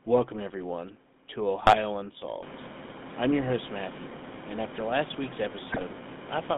Welcome, everyone, to Ohio Unsolved. I'm your host, Matthew, and after last week's episode, I thought